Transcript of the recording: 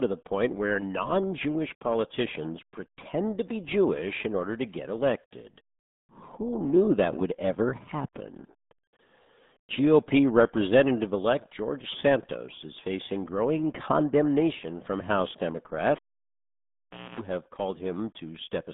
to the point where non Jewish politicians pretend to be Jewish in order to get elected. Who knew that would ever happen? GOP Representative elect George Santos is facing growing condemnation from House Democrats, have called him to step